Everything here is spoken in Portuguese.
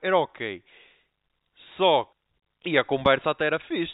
era ok. Só e a conversa até era fixe.